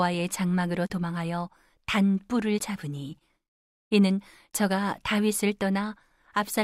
여호와의 장막으로 도망하여 단 뿔을 잡으니 이는 저가 다윗을 떠나 압살롬을